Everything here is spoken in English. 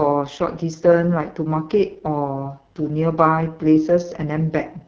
for a short distance like to market or to nearby places and then back